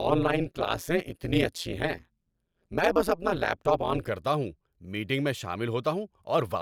On line کلاسیں اتنی اچھی ہیں۔ میں بس اپنا لیپ ٹاپ آن کرتا ہوں، میٹنگ میں شامل ہوتا ہوں اور